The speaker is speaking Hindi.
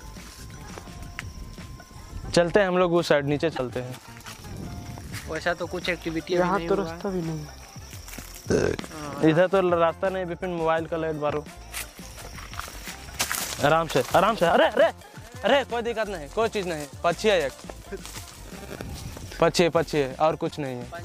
चलते हैं हम लोग उस साइड नीचे चलते हैं वैसा तो कुछ एक्टिविटी यहाँ तो रास्ता भी नहीं हाँ। इधर तो रास्ता नहीं विपिन मोबाइल का लाइट मारो आराम से आराम से अरे अरे अरे कोई दिक्कत नहीं कोई चीज़ नहीं पक्षी है एक पक्षी है पक्षी है और कुछ नहीं है